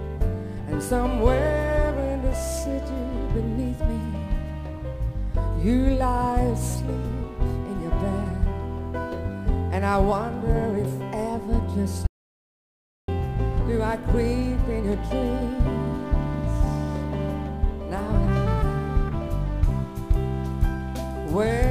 and somewhere in the city beneath me you lie asleep in your bed And I wonder if ever just Do I creep in your dreams Now and